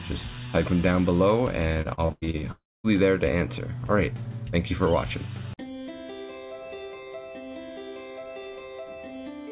just Type them down below and I'll be hopefully there to answer. Alright, thank you for watching.